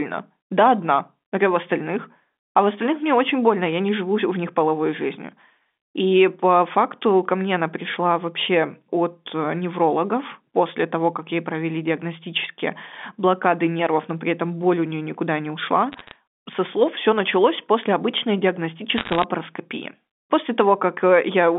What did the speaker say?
больно. Да, одна как в остальных. А в остальных мне очень больно, я не живу в них половой жизнью. И по факту ко мне она пришла вообще от э, неврологов после того, как ей провели диагностические блокады нервов, но при этом боль у нее никуда не ушла. Со слов все началось после обычной диагностической лапароскопии. После того, как э, я